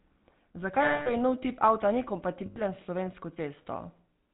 Zakaj torej nov tip avta ni kompatibilen s slovensko cesto?